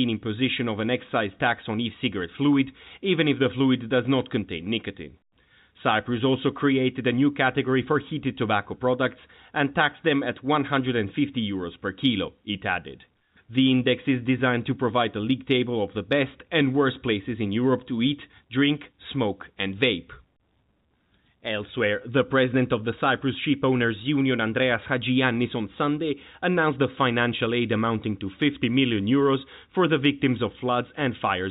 imposition of an excise tax on e cigarette fluid, even if the fluid does not contain nicotine. Cyprus also created a new category for heated tobacco products and taxed them at 150 euros per kilo, it added. The index is designed to provide a league table of the best and worst places in Europe to eat, drink, smoke, and vape. Elsewhere, the president of the Cyprus Shipowners Union, Andreas Hadjiyiannis, on Sunday announced a financial aid amounting to 50 million euros for the victims of floods and fires